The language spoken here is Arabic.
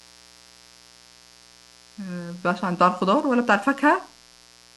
آه، مبقاش عن بتاع الخضار ولا بتاع الفاكهة